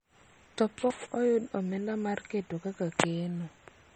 to pok oyudo omenda mar keto kaka keno